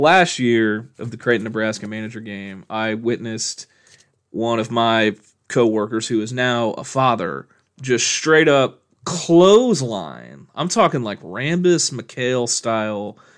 last year of the Creighton Nebraska manager game, I witnessed one of my coworkers who is now a father just straight up clothesline. I'm talking like Rambis McHale style